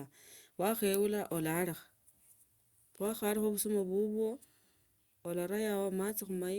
wakhaeala ulaalikha wakhaalika busuma bubwo ulara ya machi khumaika